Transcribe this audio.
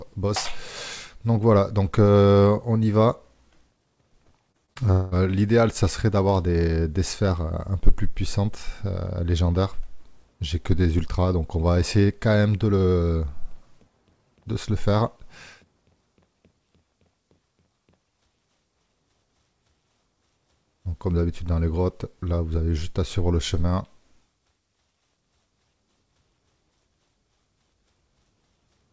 boss. Donc voilà, donc on y va. L'idéal, ça serait d'avoir des, sphères un peu plus puissantes, légendaires. J'ai que des ultras, donc on va essayer quand même de le de se le faire. comme d'habitude dans les grottes, là vous avez juste à suivre le chemin.